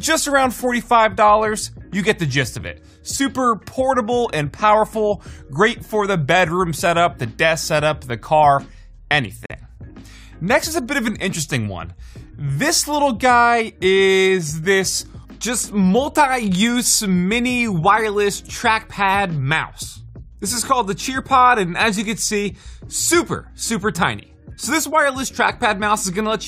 just around $45, you get the gist of it. Super portable and powerful, great for the bedroom setup, the desk setup, the car, anything. Next is a bit of an interesting one. This little guy is this just multi-use mini wireless trackpad mouse. This is called the CheerPod and as you can see, super, super tiny. So this wireless trackpad mouse is gonna let